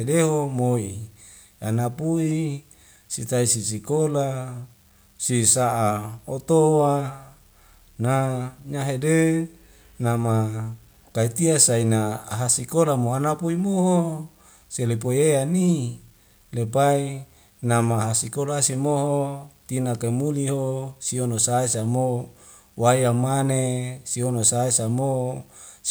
hedeho moi yanapui sitae sisikola sisa'a otowa na nyahede nama kaitia saina ahasikola mo ana pui moho selepoea ni lepai nama asikola smoho tina kaimuli ho siwono sai sa mo waya mane sihono sai sa mo